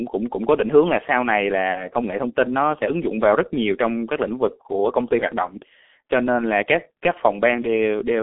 cũng cũng có định hướng là sau này là công nghệ thông tin nó sẽ ứng dụng vào rất nhiều trong các lĩnh vực của công ty hoạt động cho nên là các các phòng ban đều